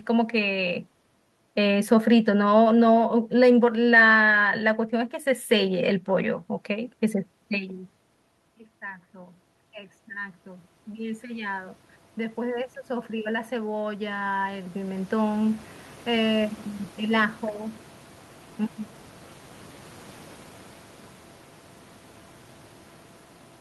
como que eh, sofrito. No, no, la, impor- la, la cuestión es que se selle el pollo, ¿ok? Que se selle. Exacto, exacto, bien sellado. Después de eso sofrío la cebolla, el pimentón, eh, el ajo.